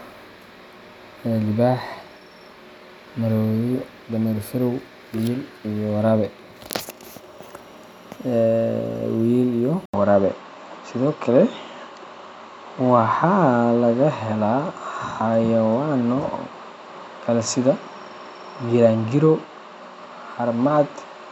libaax, maroodi, dameer farow, wiyil, iyo waraabe. Sidoo kale, waxaa laga helaa xayawaano kale sida giraangiro, haramcad,